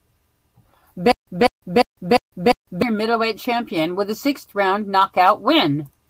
middleweight champion with a sixth-round knockout win.